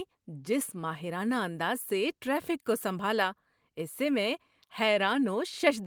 جس ماہرانہ انداز سے ٹریفک کو سنبھالا، اس سے میں حیران و ششدر